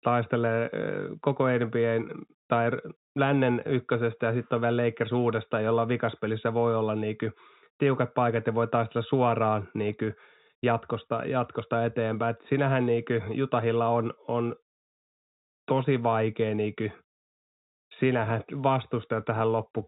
taistelee eh, koko NBA tai lännen ykkösestä ja sitten on vielä Lakers uudestaan, jolla vikaspelissä voi olla niin kuin tiukat paikat ja voi taistella suoraan niin kuin jatkosta, jatkosta eteenpäin. Et sinähän niin kuin Jutahilla on, on tosi vaikea niin kuin sinähän vastustaa tähän